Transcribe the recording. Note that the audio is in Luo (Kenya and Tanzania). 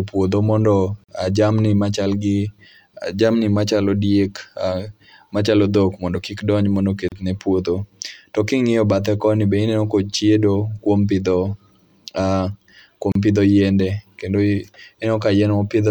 puodho mondo ah jamni machal gi, jamni machalo diek, ah machalo dhok mondo kik donji mondo okethne puodho. To king'iyo bathe koni be ineno kochiedo kuom pidho, ah kuom pidho yiende. Kendo ineno ka yien mopidho